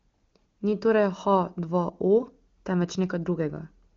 Ni torej ha dva o, temveč nekaj drugega.